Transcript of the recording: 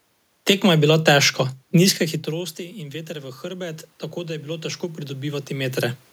Tekma je bila težka, nizke hitrosti in veter v hrbet, tako da je bilo težko pridobivati metre.